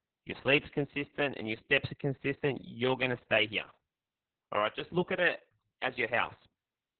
your sleep's consistent, and your steps are consistent, you're going to stay here. All right, just look at it as your house.